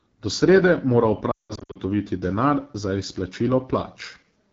Do srede mora uprava zagotoviti denar za izplačilo plač.